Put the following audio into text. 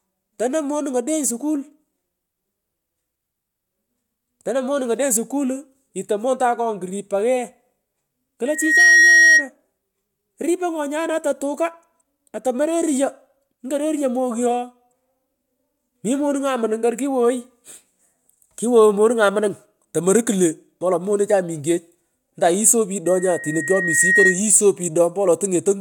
tano monung odeny skuu, tano momuyng o deny skul ito monda akonga krip paghe kurekteghtegh gudana klo shichag vyoo weno ripongo nyaana ata kuka ota morerayo, ntokororeruyo megha ooh mi monungai mumung kor kiwoghoikumung kiwoghoi mopmungai nomingi tokoro kle ompowo mi monechai mungech anta ghishai pich daa nya tino kyomishiyii kor yishoi picha do ompo wolo tungetii